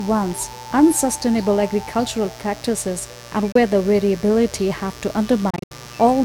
once, unsustainable agricultural practices and weather variability have to undermine all